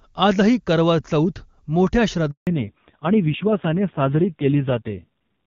आजही करवा चौथ मोठ्या श्रद्धेने आणि विश्वासाने साजरी केली जाते.